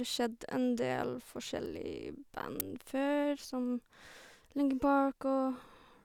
sett en del forskjellige band før, som Linkin Park og